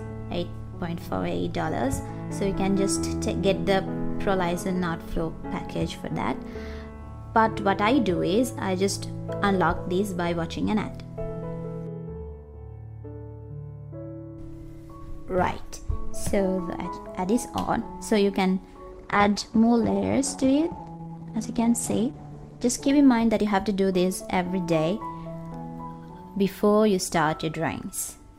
8.48 dollars so you can just t- get the prolizer not flow package for that but what i do is i just unlock these by watching an ad right so the ad is on so you can add more layers to it as you can see just keep in mind that you have to do this every day before you start your drawings.